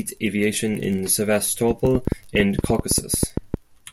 aviation in Sevastopol and Caucasus.